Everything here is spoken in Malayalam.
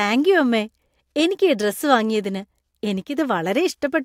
താങ്ക് യൂ അമ്മേ ! എനിക്ക് ഈ ഡ്രസ്സ് വാങ്ങിയതിന്, എനിക്ക് ഇത് വളരെ ഇഷ്ടപ്പെട്ടു.